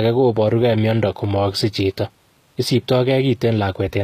age koporuge miondo komogisich chito, isipto ge kiten lakwet en